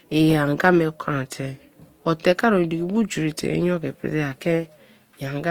i anga me kon te o te ka oi idiki bujiri te inyo ke prite a ke i anga